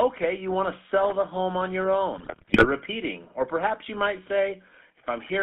Okay, you want to sell the home on your own. You're repeating. Or perhaps you might say, if I'm hearing